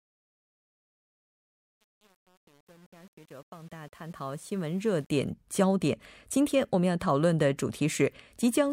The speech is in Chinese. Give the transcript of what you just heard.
短于半年。新闻放大镜依然邀请专家学者放大探讨新闻热点焦点。今天我们要讨论的主题是即将